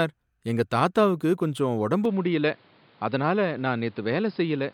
எங்க தாத்தாவுக்கு கொஞ்சம் ஒடம்பு முடியல, அதனால நான் நேத்து வேலை செய்யல.